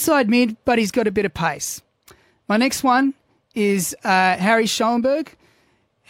inside mid, but he's got a bit of pace. My next one is uh, Harry Schoenberg.